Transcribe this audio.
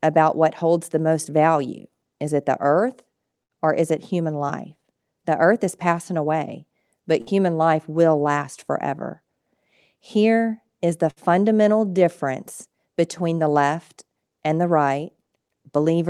about what holds the most value. Is it the earth or is it human life? The earth is passing away, but human life will last forever. Here is the fundamental difference between the left and the right, believers,